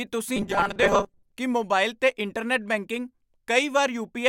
ਤੁਸੀਂ ਜਾਣਦੇ ਹੋ ਕਿ ਮੋਬਾਈਲ 'ਤੇ ਇੰਟਰਨੈੱਟ ਬੈਂਕਿੰਗ ਕਈ ਵਾਰ ਯੂ. ਪੀ.